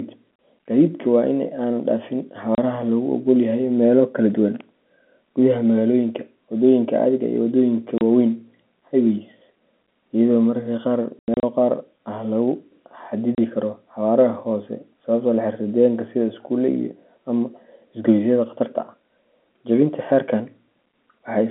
Gaadiidka waa in aanay dhaafin xawaaraha lagu oggol yahay meelo kala duwan: gudaha magaalooyinka, waddooyinka caadiga ah, iyo waddooyinka waaweyn highways, iyadoo mararka qaar meelo gaar ah lagu xadidi karo xawaare hoose sabab la xiriirta deegaanka sida iskuulo ama isgoysyada khatarta ah. Jabinta xeerkan waxa ay